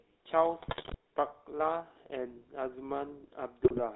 Charles Paglar and Azman Abdullah